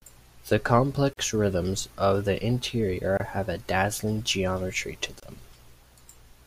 The complex rhythms of the interior have a dazzling geometry to them.